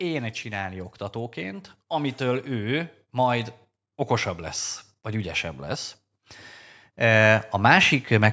én csinálni oktatóként, amitől ő majd okosabb lesz, vagy ügyesebb lesz? A másik